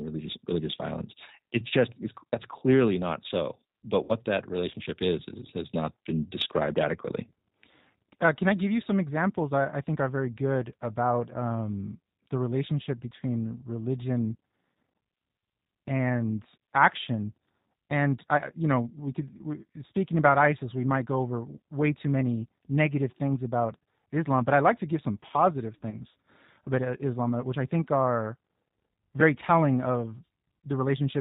religious religious violence it's just it's, that's clearly not so but what that relationship is, is has not been described adequately uh, can I give you some examples I, I think are very good about um, the relationship between religion and action? And I, you know, we could we, speaking about ISIS, we might go over way too many negative things about Islam, but I like to give some positive things about uh, Islam, uh, which I think are very telling of the relationship